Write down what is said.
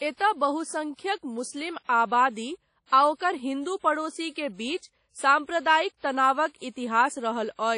एतय बहुसंख्यक मुस्लिम आबादी आ ओकर हिंदू पड़ोसी के बीच साम्प्रदायिक तनावक इतिहास रहल